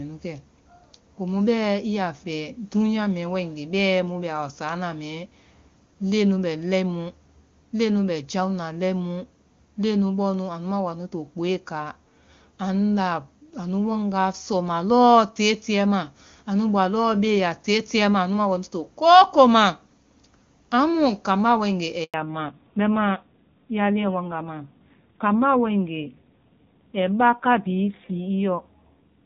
mɛnu kɛ. Komu bɛ́ɛ i yaa fɛɛ dúúnya mɛɛ wáégee bɛ́ɛ mu bɛ a lɔ sáana mɛ́ɛ, leŋɛ nu bɛ lɛimu, leŋɛ nu bɔɔ nu anu ma woo anuĩ to kpooe káa, anda anu waŋga sɔɔma lɔɔ téetiɛ ma, anu ma woo anuĩ to kóoko ma. Ámu kambá wáégee ɛɛ ya ma, bɛimaã, ya leŋɛ waŋga ma, kambá wáégee ɛi bááká bhíí fii i yɔ